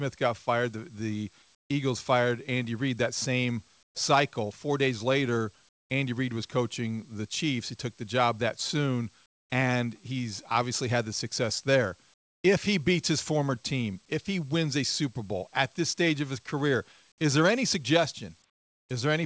Smith got fired, the, the Eagles fired Andy Reid that same cycle. Four days later, Andy Reid was coaching the Chiefs. He took the job that soon, and he's obviously had the success there. If he beats his former team, if he wins a Super Bowl at this stage of his career, is there any suggestion? Is there any